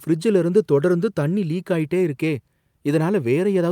ஃபிரிட்ஜ்ல இருந்து தொடர்ந்து தண்ணி லீக் ஆயிட்டே இருக்கே இதனால வேற ஏதாவது